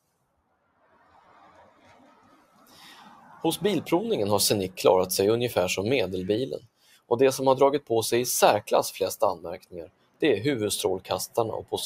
Hos Bilprovningen har Scenic klarat sig ungefär som medelbilen och det som har dragit på sig i särklass flest anmärkningar det är huvudstrålkastarna och